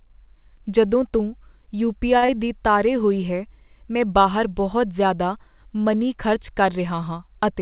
ਜਦੋਂ ਤੋਂ U. P. I. ਦੀ ਤਾਰੇ ਹੋਈ ਹੈ, ਮੈਂ ਬਾਹਰ ਬਹੁਤ ਜ਼ਿਆਦਾ ਮਨੀ ਖ਼ਰਚ ਕਰ ਰਿਹਾ ਹਾਂ ਅਤੇ